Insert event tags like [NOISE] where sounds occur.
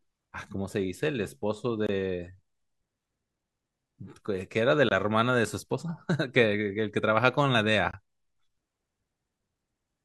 ah, ¿cómo se dice? El esposo de, que que era de la hermana de su esposa, [LAUGHS] que, que- el que trabaja con la DEA.